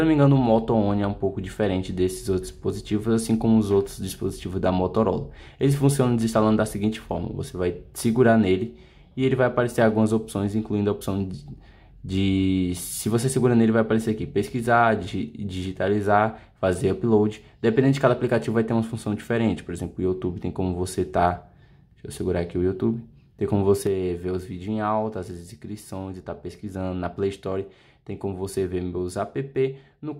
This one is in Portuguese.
não me engano, o Moto One é um pouco diferente desses outros dispositivos, assim como os outros dispositivos da Motorola. Eles funcionam desinstalando da seguinte forma: você vai segurar nele e ele vai aparecer algumas opções, incluindo a opção de de se você segura nele vai aparecer aqui pesquisar, digitalizar, fazer upload. Dependendo de cada aplicativo vai ter uma função diferente. Por exemplo, o YouTube tem como você tá, deixa eu segurar aqui o YouTube. Tem como você ver os vídeos em alta, as inscrições e tá pesquisando na Play Store. Tem como você ver meus app, no